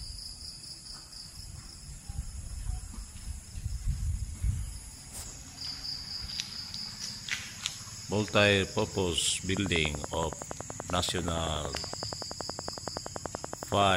multi-purpose building of National Fire